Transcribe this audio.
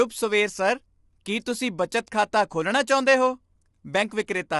ਸਵੇਰ ਸਰ! ਕੀ ਤੁਸੀਂ ਬੱਚਤ ਖਾਤਾ ਖੋਲ੍ਹਣਾ ਚਾਹੁੰਦੇ ਹੋ? ਬੈਂਕ ਵਿਕਰੇਤਾ